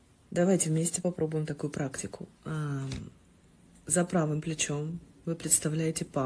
Давайте вместе попробуем такую практику. За правым плечом вы представляете